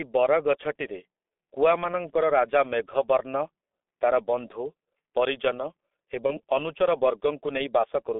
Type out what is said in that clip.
ବରଗଛଟିରେ କୁଆମାନଙ୍କର ରାଜା ମେଘବର୍ଣ୍ଣ ତା'ର ବନ୍ଧୁ, ପରିଜନ ଏବଂ ଅନୁଚର ବର୍ଗଙ୍କୁ ନେଇ ବାସ